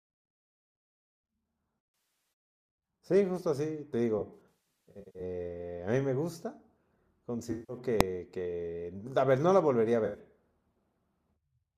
Sí, justo así, te digo, eh, a mí me gusta, considero que, que, a ver, no la volvería a ver,